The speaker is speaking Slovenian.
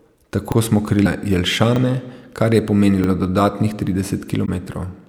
Tako smo na Jelšane, kar je pomenilo dodatnih trideset kilometrov.